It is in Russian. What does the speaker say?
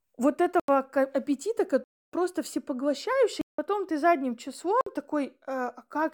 вот этого аппетита, который просто всепоглощающий, потом ты задним числом такой, а, а как